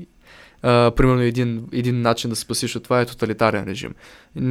А, примерно един, един начин да се спасиш от това е тоталитарен режим.